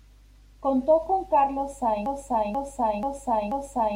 Contó con Carlos Sainz